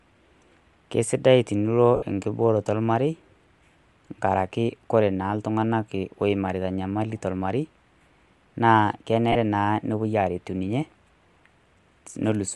Keisidai tenilo enkibooroto olmarei, naa kenare naa nepuoi aretu ninye nelusoki